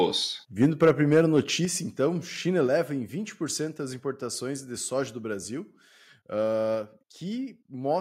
Floss. Vindo para a primeira notícia, então, China eleva em 20% as importações de soja do Brasil. Uh, que mostra